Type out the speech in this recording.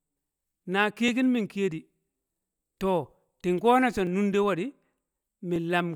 na a ki̱ye̱ ki̱n mi̱n ki̱ye̱di̱, to, ti̱n ko̱ na sho̱ nu̱nde̱ we̱ di̱, mi̱n lam